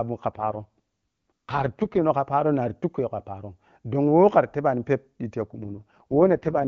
sabim kha paro karri tukke no khe paro’m narri tukke gho kha paro’m don woh karri tebani pɛp digi ti